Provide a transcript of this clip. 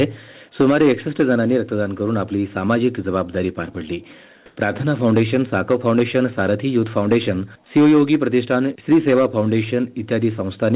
सुमारे एकसष्ट जणांनी रक्तदान करून आपली सामाजिक जबाबदारी पार पडली प्रार्थना फाउंडेशन साको foundation Sarathi youth foundation Shivyogi Pratishthan Shri Seva foundation इत्यादी संस्थांनी